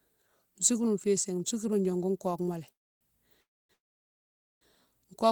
soucourma féyi séne, soucourma yongou kokou malé,